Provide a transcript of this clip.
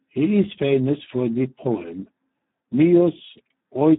He is famous for the poem "Meus